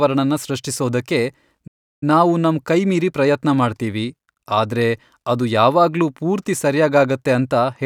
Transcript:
ವಾತಾವರಣನ ಸೃಷ್ಟಿಸೋದಕ್ಕೆ ನಾವು ನಮ್ ಕೈಮೀರಿ ಪ್ರಯತ್ನ ಮಾಡ್ತೀವಿ, ಆದ್ರೆ ಅದು ಯಾವಾಗ್ಲೂ ಪೂರ್ತಿ ಸರ್ಯಾಗಾಗತ್ತೆ ಅಂತ